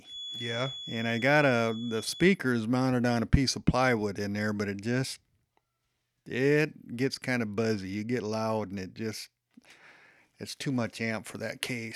Yeah. And I got a the speakers mounted on a piece of plywood in there, but it just it gets kind of buzzy. You get loud, and it just it's too much amp for that case.